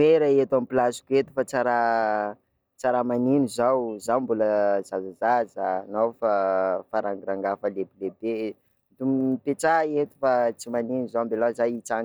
eto amin'ny plasiko eto fa tsa raha tsa raha manino zao, zaho mbola zazazaza, anao efa rangarangahy efa lehibilehibe, to- mipetraha eto fa tsy manino zao, ambilao zaho hitsangana